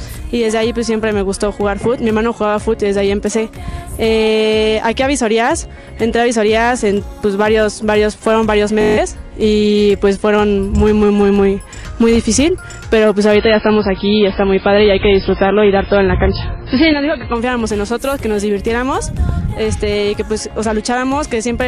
y desde ahí pues siempre me gustó jugar fútbol, mi hermano jugaba fútbol y desde ahí empecé. Eh, aquí a visorías, entré a en, pues varios, varios, fueron varios meses y pues fueron muy, muy, muy, muy, muy difícil, pero pues ahorita ya estamos aquí y está muy padre y hay que disfrutarlo y dar todo en la cancha. Pues sí, nos dijo que confiáramos en nosotros, que nos divirtiéramos, este, que pues, o sea, lucháramos, que siempre